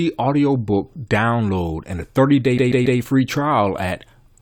audiobook download and a 30-day free trial at